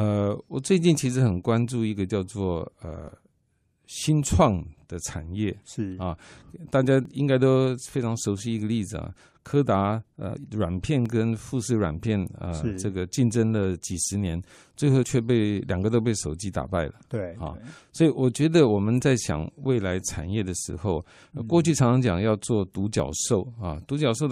呃，我最近其实很关注一个叫做呃新创的产业，是啊，大家应该都非常熟悉一个例子啊，柯达呃软片跟富士软片啊，这个竞争了几十年，最后却被两个都被手机打败了，对啊，所以我觉得我们在想未来产业的时候，过去常常讲要做独角兽啊，独角兽